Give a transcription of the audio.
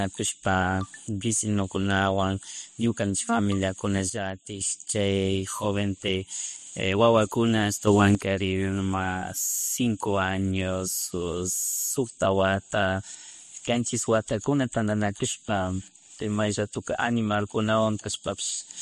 tandanakushpa vecinakunawan, ñukanchik familiakunallatik, chay jovente wawakuna ashtawankari, ima cinco años o shukta wata, kanchish watakunata tandanakushpa may ratoka animal kunawan kashpapiush